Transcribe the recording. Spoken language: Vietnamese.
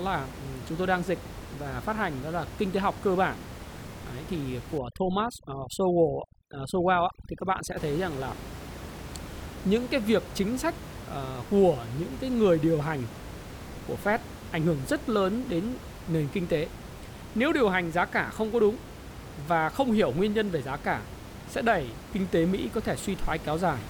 là ừ, chúng tôi đang dịch và phát hành đó là kinh tế học cơ bản Đấy, thì của Thomas uh, Sowell uh, Sowell thì các bạn sẽ thấy rằng là những cái việc chính sách uh, của những cái người điều hành ờ, của Fed ảnh hưởng rất lớn đến nền kinh tế. Nếu điều hành giá cả không có đúng và không hiểu nguyên nhân về giá cả sẽ đẩy kinh tế Mỹ có thể suy thoái kéo dài.